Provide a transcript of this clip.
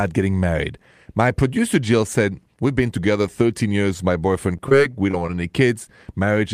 getting married? My producer Jill said, We've been together 13 years, my boyfriend Craig. We don't want any kids. Marriage